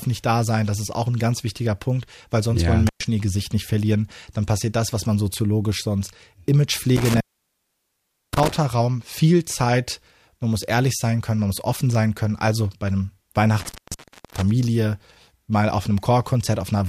nicht da sein. Das ist auch ein ganz wichtiger Punkt, weil sonst ja. wollen Menschen ihr Gesicht nicht verlieren. Dann passiert das, was man soziologisch sonst Imagepflege Raum, viel Zeit. Man muss ehrlich sein können, man muss offen sein können. Also bei einem Weihnachtsfest Familie, mal auf einem Chorkonzert, auf einer